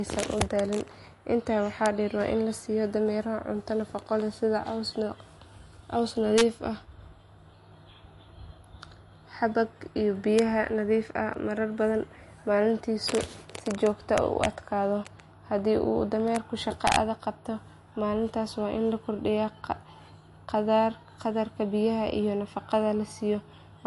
aysan u daalin. Intaa waxaa dheer waa in la siiyo dameeraha cunto nafaqo leh sida caws nadiif ah, xabag iyo biyaha nadiif ah marar badan maalintii si jidhkoodu u adkaado. Haddii uu dameerku shaqo adag qabto maalintaas waa in la kordhiyo qadarka biyaha iyo nafaqada la siiyo.